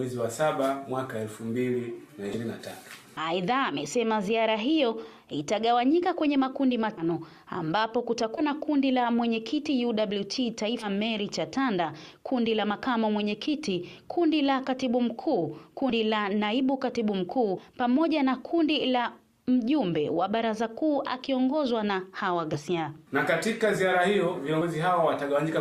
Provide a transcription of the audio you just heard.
mwezi wa saba mwaka elfu mbili na ishirini na tatu. Aidha, amesema ziara hiyo itagawanyika kwenye makundi matano ambapo kutakuwa na kundi la mwenyekiti UWT Taifa Mary Chatanda, kundi la makamo mwenyekiti, kundi la katibu mkuu, kundi la naibu katibu mkuu pamoja na kundi la mjumbe wa baraza kuu akiongozwa na Hawa Ghasia. Na katika ziara hiyo viongozi hawa watagawanyika